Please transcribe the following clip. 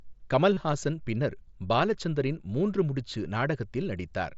கமல்ஹாசன் பின்னர் பாலசந்தரின் 'மூன்று முடிச்சு' நாடகத்தில் நடித்தார்.